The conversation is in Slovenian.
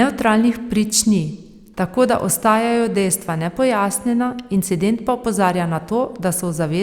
Nevtralnih prič ni, tako da ostajajo dejstva nepojasnjena, incident pa opozarja na to, da so v